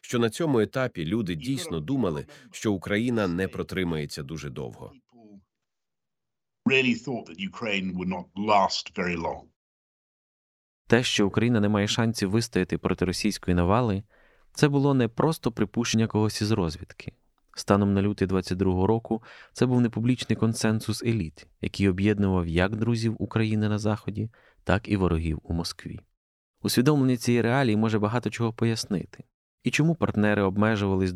що на цьому етапі люди дійсно думали, що Україна не протримається дуже довго. Те, що Україна не має шансів вистояти проти російської навали, це було не просто припущення когось із розвідки. Станом на лютий 22-го року це був непублічний консенсус еліт, який об'єднував як друзів України на Заході, так і ворогів у Москві. Усвідомлення цієї реалії може багато чого пояснити, і чому партнери обмежувались